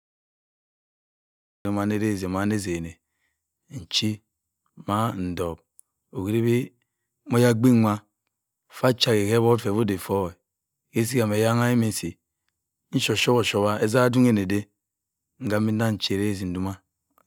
nchi mah ndop okwuribi ma-oyabin wa. fa achi ake-ke ewob fefur ode-fuh. ke-osi kam eyanha kin den-nsi nchawa-oh-chawa. edan kwu nne-ede nta- mina nche erese ndoma.